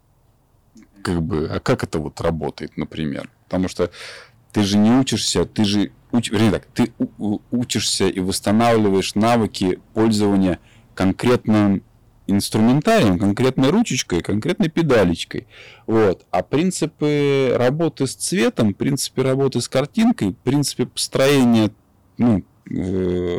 как бы, а как это вот работает, например. Потому что ты же не учишься, ты же, уч... вернее так, ты учишься и восстанавливаешь навыки пользования конкретным инструментарием, конкретной ручечкой, конкретной педалечкой. Вот. А принципы работы с цветом, принципы работы с картинкой, принципы построения ну, э,